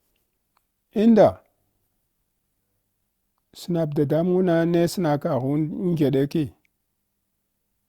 inda snab dadamungna neh snakagh amdzaɗ eki?